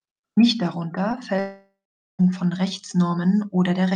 Nicht darunter fällt von Rechtsnormen oder der